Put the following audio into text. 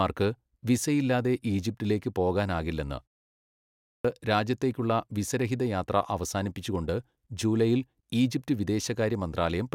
വിസയില്ലാതെ ഈജിപ്തിലേക്ക് പോകാനാകില്ലെന്ന്, രാജ്യത്തേക്കുള്ള വിസ രഹിത യാത്ര അവസാനിപ്പിച്ചുകൊണ്ട് ജൂലൈയിൽ, ഈജിപ്ത് വിദേശകാര്യ മന്ത്രാലയം